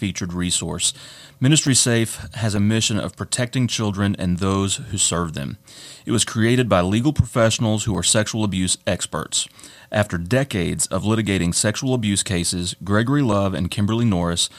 featured resource. Ministry Safe has a mission of protecting children and those who serve them. It was created by legal professionals who are sexual abuse experts. After decades of litigating sexual abuse cases, Gregory Love and Kimberly Norris